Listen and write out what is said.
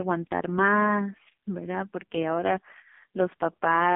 aguantar más, ¿verdad? Porque ahora los papás